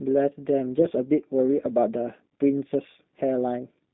bless them just A bit worried about the prince's hairline